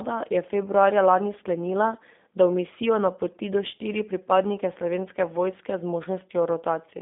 je februarja lani sklenila, da v misijo napoti do štiri pripadnike Slovenske vojske z možnostjo rotacij.